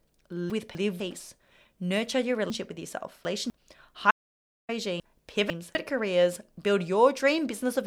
live with peace, nurture your relationship with yourself, high regimes pivot careers, build your dream business of